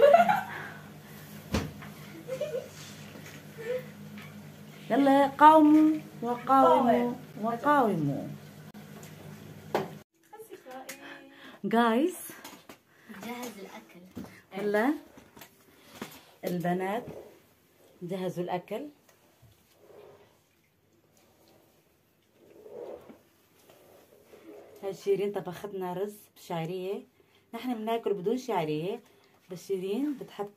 يلا قاوموا وقاوموا وقاوموا جايز جهز الأكل هلا البنات جهزوا الأكل شيرين طبختنا رز بشعرية نحن بناكل بدون شعرية بس شيرين بتحب